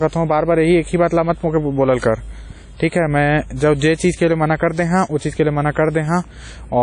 देहे हो इक्के बात ल बहुत मत दोहरा आऊ एक के चीज कान में बोले से दिमाग खराब होते।